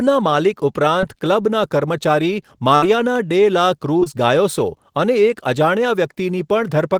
માલિક ઉપરાંત ક્લબના કર્મચારી Mariana de la Cruz Gayoso અને એક અજાણ્યા વ્યક્તિની પણ ધરપકડ